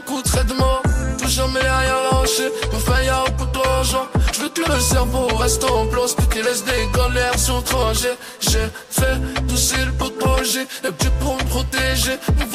de traitements Toujours jamais rien lâcher Me y'a un bout de Je J'veux que le cerveau reste en place Puis qu'il laisse des galères sur le J'ai fait tousser le projet, Et puis tu pour me protéger Nouveau